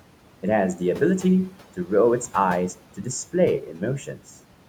it has the ability to roll its eyes to display emotions